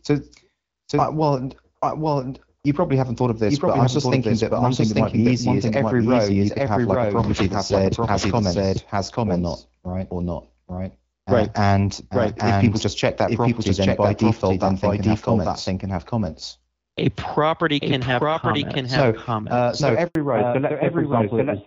so, well, you probably haven't thought of this, but I was just thinking that one thing that might be easy is every row you could have like a property that said has comments or not, right? Uh, right. Uh, and if people just check that property, then by default that thing can have comments. A property can have comments. No, uh, so every row. So let's say, for example, it was